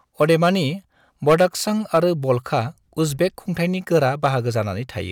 अदेबानि, बदख्शां आरो बल्खआ उज्बेक खुंथायनि गोरा बाहागो जानानै थायो।